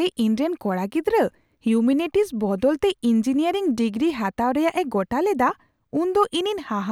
ᱤᱧᱨᱮᱱ ᱠᱚᱲᱟ ᱜᱤᱫᱽᱨᱟ ᱦᱤᱣᱢᱮᱱᱤᱴᱤᱠᱥ ᱵᱚᱫᱚᱞᱛᱮ ᱤᱧᱡᱤᱱᱤᱭᱟᱨᱤᱝ ᱰᱤᱜᱨᱤ ᱦᱟᱛᱟᱣ ᱨᱮᱭᱟᱜ ᱮ ᱜᱚᱴᱟ ᱞᱮᱫᱟ, ᱩᱱᱫᱚ ᱤᱧᱤᱧ ᱦᱟᱦᱟᱲᱟᱜ